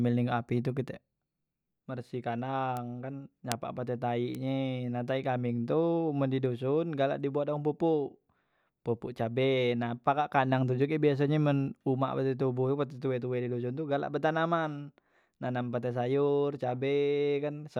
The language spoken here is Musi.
sambel ningok api kite bersih kandang kan nyapak pa tai nye nah tai kambing tu men di dusun galak dibuat wang pupuk, pupuk cabe nah parak kendang tu juge biasanye men umak bak te toboh tu be te tue- tue di doson tu galak betanaman nanam pete sayur, cabe kan,